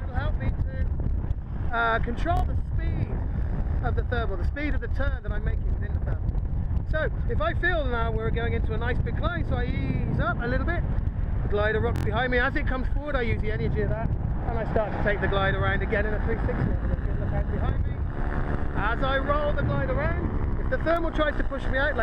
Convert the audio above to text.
that'll help me to uh, control the of the thermal, the speed of the turn that I'm making within the thermal. So if I feel now we're going into a nice big climb, so I ease up a little bit, the glider rocks behind me. As it comes forward, I use the energy of that, and I start to take the glide around again in a 360. look out behind me. As I roll the glide around, if the thermal tries to push me out